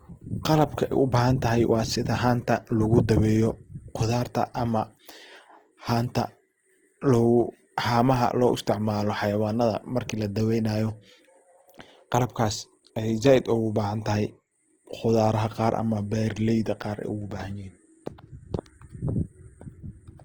Qalabka ay u bahantahy waa sida hanta lagu daaweyo qudarta ama hanta lagu haamaha loo isticmaalo xayawanada marki la daaweynayo qalabkas ayay zaiid ugu bahanatahy qudaraha qaar ama beeralayda qaar ayay ogu bahanyihiin.